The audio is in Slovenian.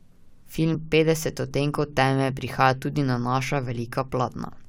Film Petdeset odtenkov teme prihaja tudi na naša velika platna.